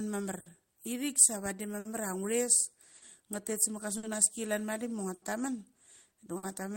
mamar. Ithik sa vadi mamar ka ngures nga tet sa mutka sunaski klan mali ma ngua taman, du nguatam